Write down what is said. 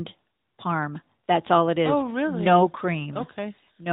parm. That's all it is. Oh, really? No cream. Okay. No